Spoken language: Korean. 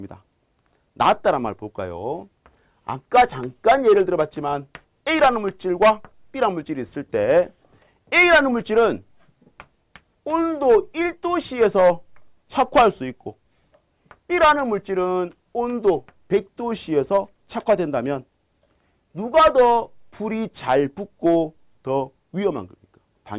있습니다. 나왔다란 말 볼까요? 아까 잠깐 예를 들어봤지만 A라는 물질과 B라는 물질이 있을 때 A라는 물질은 온도 1도씨에서 착화할 수 있고 B라는 물질은 온도 100도씨에서 착화된다면 누가 더 불이 잘 붙고 더 위험한 겁니까?